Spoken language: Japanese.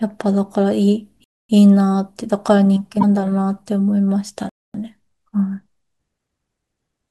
やっぱだからいい、いいなって、だから人気んだなって思いましたね。うん、